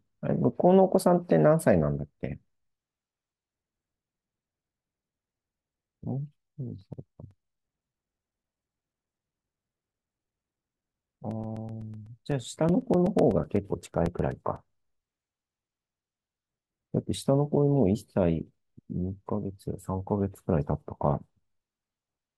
あれ、向こうのお子さんって何歳なんだっけうんそうそうああじゃあ、下の子の方が結構近いくらいか。だって下の子もう1歳2ヶ月、3ヶ月くらい経ったか。